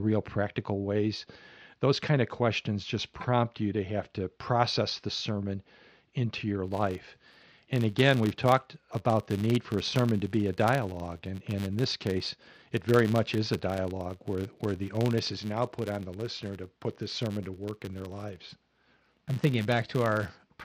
real practical ways? Those kind of questions just prompt you to have to process the sermon into your life. And again, we've talked about the need for a sermon to be a dialogue. And, and in this case, it very much is a dialogue where, where the onus is now put on the listener to put this sermon to work in their lives. I'm thinking back to our